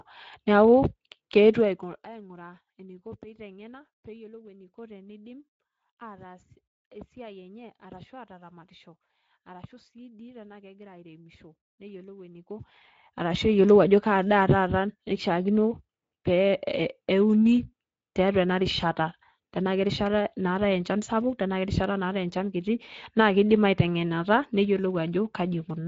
neeku keetuo ainguraa eniko peitengena peyiolou eniko tenidim ataas esiai enye ashu ataramatisho arashu sii dii tenaa kegira airemisho , neyiolou eninko arashu eyiolou ajo kaa daa taata naishiaakino pee euni tiatua ena rishata , tenaa kerishata naatae enchan sapuk tenaa kerishata naatae enchan kiti , naa kidim aitengenata neyiolou ajo kaji eikunaa